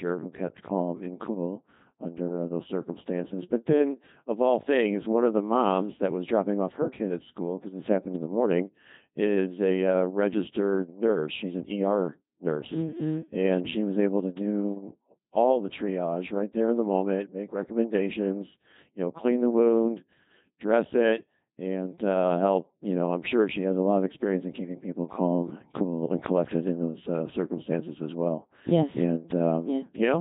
who kept calm and cool, under uh, those circumstances. But then, of all things, one of the moms that was dropping off her kid at school, because this happened in the morning, is a uh, registered nurse. She's an ER nurse. Mm-hmm. And she was able to do all the triage right there in the moment, make recommendations, you know, clean the wound, dress it, and uh, help. You know, I'm sure she has a lot of experience in keeping people calm, cool, and collected in those uh, circumstances as well. Yes. And um, yeah. you know,